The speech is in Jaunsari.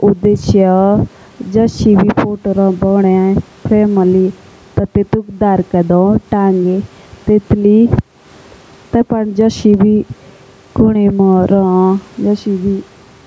फोटो है। सेया कोरब नू ह्न